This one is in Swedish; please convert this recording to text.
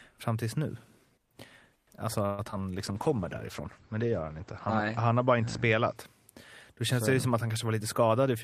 fram tills nu. Alltså att han liksom kommer därifrån, men det gör han inte. Han, han har bara inte Nej. spelat. Då känns så. det ju som att han kanske var lite skadad i